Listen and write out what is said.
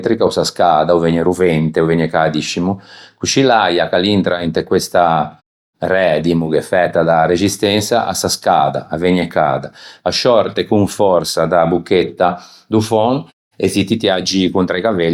elettrica o s'ascada, o vëgne rovente, o vëgne cädiscimo. Coscì l'äia ch'a l'intra inte questa ræ dimmoghe fæta da-a rexistensa, a s'ascada, a vëgne cada, a sciòrte con fòrsa da-a bocchetta do phon e ti ti ti â gii contra i cavelli